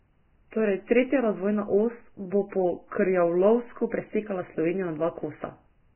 Torej, tretja razvojna os bo po krjavlovsko presekala Slovenijo na dva kosa.